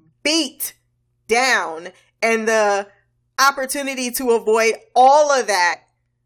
beat down. And the opportunity to avoid all of that